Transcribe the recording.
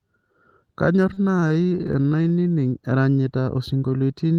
kanyor nai enaining eranyata osingoiliotin